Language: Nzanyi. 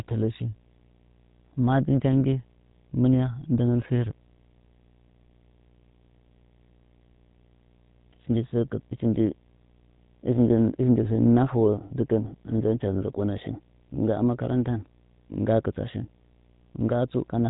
tɚlɚ shi maji jangi mɨna nde ngɚn fere hɨchi nji sɚ ‘’hɨch nji hɨchi’’ nji sɚ nafuwo ɨnzɚn ka zɚkonɚ shin ngga makaranta ngga kɨtsa shin ngga tsuana